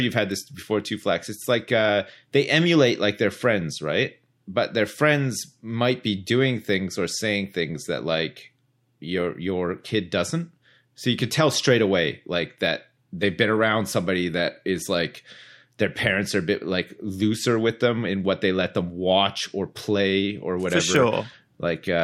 you've had this before too, Flax. It's like uh, they emulate like their friends, right? But their friends might be doing things or saying things that like your your kid doesn't. So you could tell straight away like that they've been around somebody that is like their parents are a bit like looser with them in what they let them watch or play or whatever. For sure. Like